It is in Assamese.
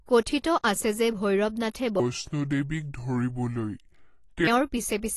কথিত আছে যে ভৈৰৱ নাথে বৈষ্ণো দেৱীক ধৰিবলৈ তেওঁৰ পিছে